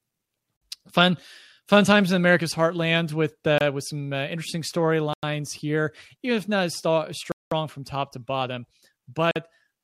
fun. Fun times in America's heartland with with some interesting storylines here, even if not as st- strong from top to bottom. But